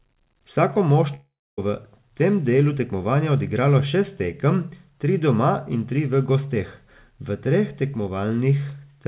Vsako moštvo v tem delu tekmovanja odigralo šest tekem, tri doma in tri v gosteh, v treh tekmovalnih